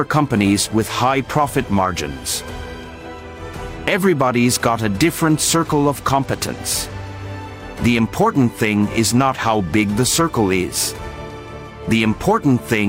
companies with high profit margins. Everybody's got a different circle of competence. The important thing is not how big the circle is. The important thing